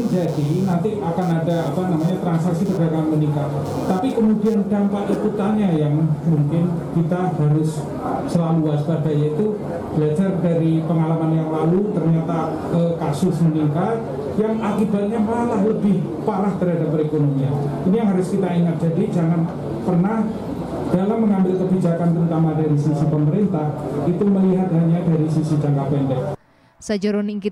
jadi nanti akan ada apa namanya transaksi perdagangan meningkat. Tapi kemudian dampak ikutannya yang mungkin kita harus selalu waspada yaitu belajar dari pengalaman yang lalu ternyata eh, kasus meningkat yang akibatnya malah lebih parah terhadap perekonomian. Ini yang harus kita ingat. Jadi jangan pernah dalam mengambil kebijakan terutama dari sisi pemerintah itu melihat hanya dari sisi jangka pendek. Sajeroning